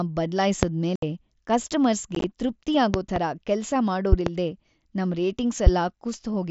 ಬದ್ಲಾಯ್ಸಿದ್ಮೇಲೆ ಕಸ್ಟಮರ್ಸ್‌ಗೆ ತೃಪ್ತಿಯಾಗೋ ಥರ ಕೆಲ್ಸ ಮಾಡೋರಿಲ್ದೇ ನಮ್ ರೇಟಿಂಗ್ಸೆಲ್ಲ ಕುಸ್ದ್‌ಹೋಗಿವೆ.